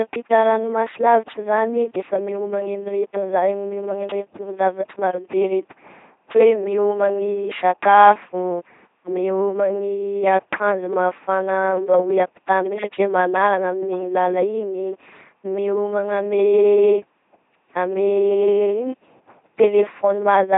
miampita ragnomasy lavitry zany defa miomagny an'ireto za- miomagny an'ireto zavatry marobe ireto, ohatry hoe miomagny sakafo, miomagny akanzo mafana mba hoe ampitaha amin'io satria magnara gn'amin'igny lala igny, miomagna ame ame telefôny mahazaka